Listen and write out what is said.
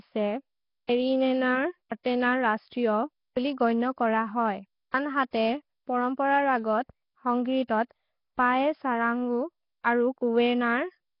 होएसे, एरिने नर्, अते नर्, रस्तिओ, फिलिगोय्नो कोर होइ। तन् हते परम्पर रगत्, होन्गितत्, पए सरन्गु, अरु कुएर् नर्,